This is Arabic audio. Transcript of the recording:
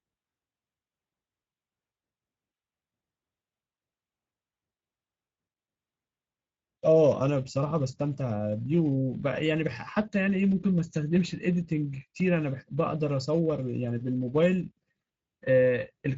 اه انا بصراحه بستمتع بيه وب... يعني بح... حتى يعني ايه ممكن ما استخدمش الايديتنج كتير انا بح... بقدر اصور يعني بالموبايل آه